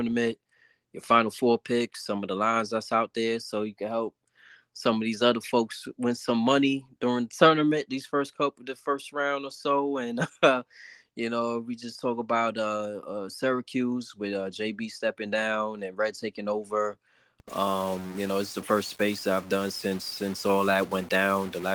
tournament, your final four picks, some of the lines that's out there, so you can help some of these other folks win some money during the tournament these first couple the first round or so and uh, you know we just talk about uh, uh, Syracuse with uh, JB stepping down and Red taking over um you know it's the first space I've done since since all that went down the last